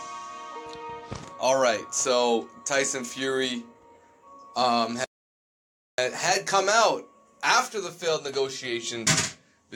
All right, so Tyson Fury um, had, had come out after the failed negotiations